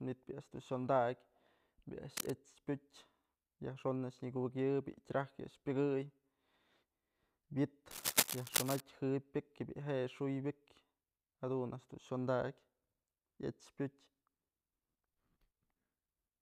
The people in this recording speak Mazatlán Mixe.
manytë bi'i a'ax dun xyondakyë. bi'i a'ax iet's pyutë, yajxon a'ax nyëkubëkyë bi'i traje a'ax pyëkëy, wi'it yajxonatë jë'ëp pëkyë bi'i je'e xux byëk jadun a'ax dun xondak, iet's pyutë.